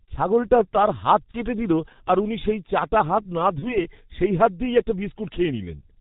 ছাগলটা তাঁর হাত চেটে দিল আর উনি সেই চাটা হাত না সেই হাত দিয়েই একটা বিস্কুট খেয়ে নিলেন।